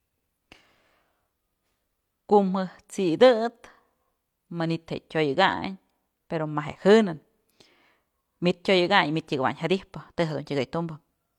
Ku'u jat'sidëp manytë je'e tyoyëkayn pero na'a je'e jënën myt tyoyëkayn my tyëkëwayn jadyjpë të jedun tyëkëy tumbë.